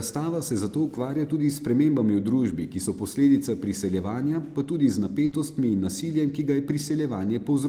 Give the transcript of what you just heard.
Razstava se zato ukvarja tudi s spremembami v družbi, ki so posledica priseljevanja, pa tudi z napetostmi in nasiljem, ki ga je priseljevanje